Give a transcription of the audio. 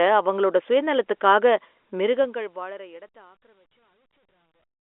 அவங்களோட சுயநலத்துக்காக மிருகங்கள் வாழுற எடத்த ஆக்கிரமிச்சு, அழிச்சுடுறாங்க.